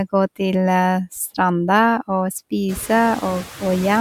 Gå til stranda og spise og gå hjem